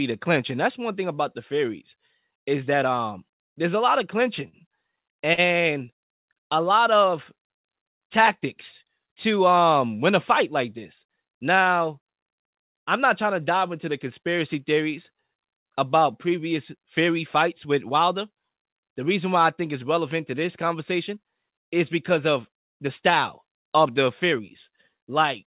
to clinch. And that's one thing about the Furies is that um there's a lot of clinching and a lot of tactics to um win a fight like this. Now, I'm not trying to dive into the conspiracy theories about previous Fury fights with Wilder. The reason why I think it's relevant to this conversation is because of the style of the Furies. Like